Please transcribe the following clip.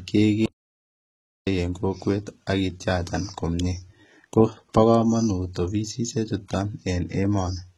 keker en kokwet ii ak kitiachan komie. Ko bo komonut opisisiek chuton en emoni.